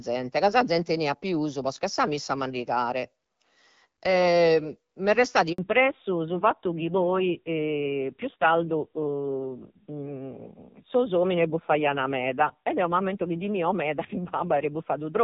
zente ca sa zente 'eniat pius posca 'e sa missa a mandigare m'est restadu impressu su fattu chi poi pius tardu sos omines buffaian meda ed eo m'ammento chi timio meda chi babbu aeret buffadu